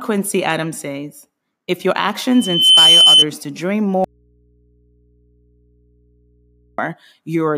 Quincy Adams says, if your actions inspire others to dream more, more, you're a